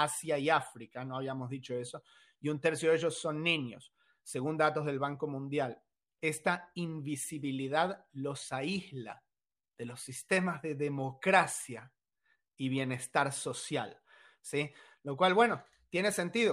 Asia y África, no habíamos dicho eso, y un tercio de ellos son niños, según datos del Banco Mundial esta invisibilidad los aísla de los sistemas de democracia y bienestar social, ¿sí? Lo cual, bueno, tiene sentido,